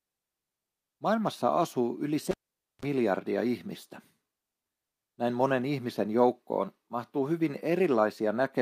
Maailmassa asuu yli miljardia ihmistä näin monen ihmisen joukkoon mahtuu hyvin erilaisia